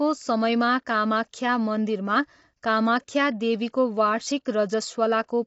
समयमा कामाख्या मन्दिरमा कामाख्या देवीको वार्षिक रजस्वलाको